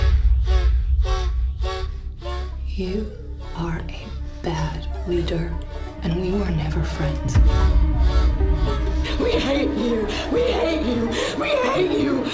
You are a bad leader, and we were never friends. We hate you! We hate you! We hate you!